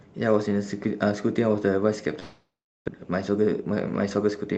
ya I was in a sc~ uh school team I was the vice-captain my soccer my my soccer school